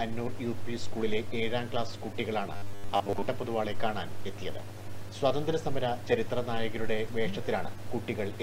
അന്നൂർ U P സ്കൂളിലെ ഏഴാം class കുട്ടികളാണ് അപ്പുകുട്ട പൊതുവാളെ കാണാൻ എത്തിയത് സ്വാതന്ത്ര്യ സമര ചരിത്ര നായകരുടെ വേഷത്തിലാണ് കുട്ടികൾ